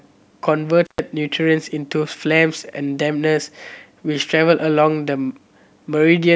convert nutrients into phlegm and dampness which travel along the meridians